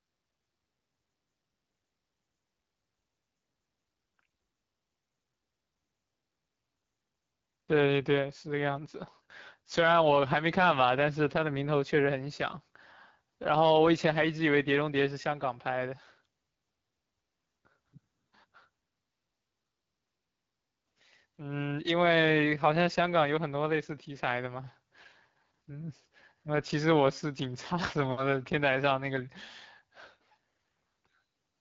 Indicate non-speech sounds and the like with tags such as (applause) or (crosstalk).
对对对，是这个样子。虽然我还没看吧，但是它的名头确实很响。然后我以前还一直以为《碟中谍》是香港拍的，嗯，因为好像香港有很多类似题材的嘛，嗯，那其实我是警察 (laughs) 什么的，(laughs) 天台上那个，